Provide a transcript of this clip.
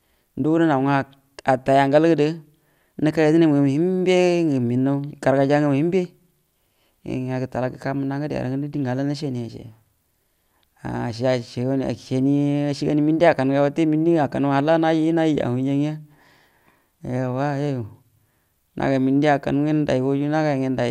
ndu gudo naugwə atay angəal gərə nəka yedənami ngamu hiembe nə mhənnaw gargaja ngamu hiembe ngəa’ga alla kərran mənna ngəde yarə ngəndə, diengə hall nacəanie ac, ace aciegani mənti akan ga wate mənti akan halla naji yu naji yu hujja gəa yuo gora yuoyu naga mənti akan gyen day wajju naga yan